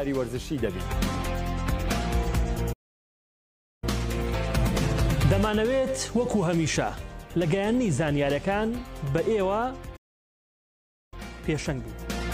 وەرزشی دەبێت. دەمانەوێت وەکو هەمیشە لەگەیاننی زانیارەکان بە ئێوە پێشنگ بوو.